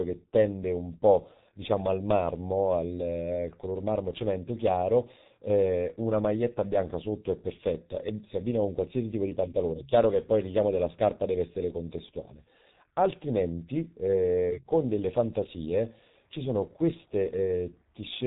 che tende un po', diciamo, al marmo, al, eh, color marmo cemento chiaro, eh, una maglietta bianca sotto è perfetta e si abbina con qualsiasi tipo di pantalone. È chiaro che poi il richiamo della scarpa deve essere contestuale. Altrimenti, eh, con delle fantasie, ci sono queste eh, t-shirt